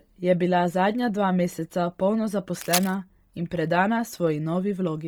je bila zadnja dva meseca polno zaposlena in predana svoji novi vlogi.